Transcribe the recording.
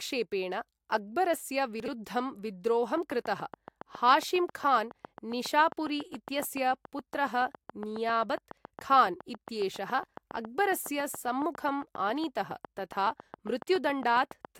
हस्तक्षेपेण, अक्बरस्य विरुद्धं विद्रोहं कृतः, हाशिम् खान्, निशापुरी इत्यस्य पुत्रः नियाबत् खान् इत्येषः अक्बरस्य सम्मुखं आनीतः तथा मृत्युदण्डात्